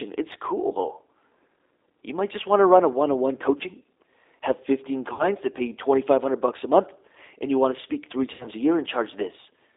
It's cool. You might just want to run a one on one coaching, have 15 clients that pay you 2500 bucks a month, and you want to speak three times a year and charge this.